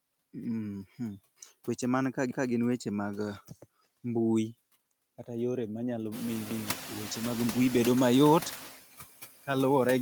,Weche man kaa gin weche mag mbui, kata yore ma nyalo miyo weche mag mbui bedo mayot, kaluore